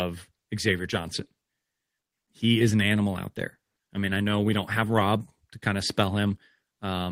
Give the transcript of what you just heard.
of Xavier Johnson. He is an animal out there. I mean, I know we don't have Rob to kind of spell him. Um,